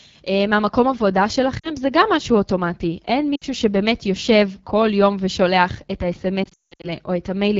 אה, מהמקום עבודה שלכם, זה גם משהו אוטומטי. אין מישהו שבאמת יושב כל יום ושולח את ה-SMSים האלה או את המיילים